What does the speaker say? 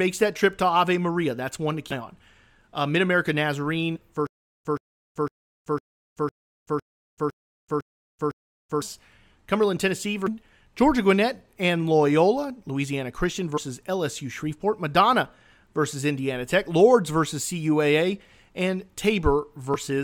makes that trip to Ave Maria. That's one to keep on. Uh, Mid America Nazarene versus Thomas. Cumberland, Tennessee versus Georgia Gwinnett and Loyola. Louisiana Christian versus LSU Shreveport. Madonna versus Indiana Tech. Lourdes versus CUAA. And Tabor versus